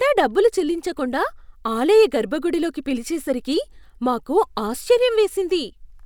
డబ్బులు చెల్లించకుండా ఆలయ గర్భగుడి లోకి పిలిచేసరికి మాకు ఆశ్చర్యం వేసింది.